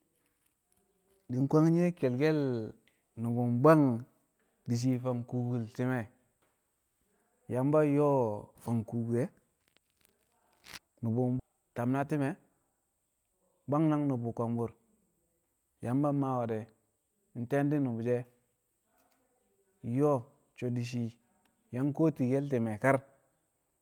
Di̱ kwang nyi̱ we̱ ke̱lke̱l nu̱bu̱ bwang di̱ shi̱ fang kuukul ti̱me̱ Yamba yo̱o̱ fang kuuku e̱ nu̱bu̱ tam na ti̱me̱ shii bwang nang nu̱bu̱ ko̱mbu̱r Yamba maa we̱ de̱ nte̱ndi̱ nu̱bu̱ she̱ nyo̱o̱ so̱ di̱ shi̱ yang kuwotikel ti̱me̱ kar